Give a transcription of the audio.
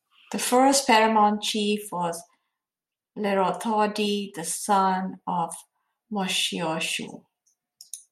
The first paramount chief was Lerothodi, the son of Moshoeshoe.